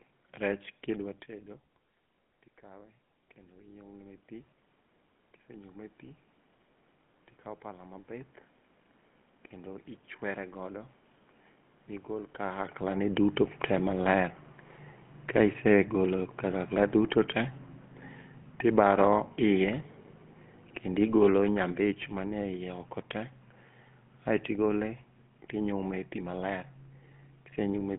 Rech kidwa tedo, ikawe kendo inyume epi, kisenyume epi tikawo pala mabith kendo ichwere godo migol kagakla duto te maler. Ka isegolo kagakla duto te to ibare kendo igolo nyambich manie iye oko te, aeto igole tinyume pi maler. Kisenyume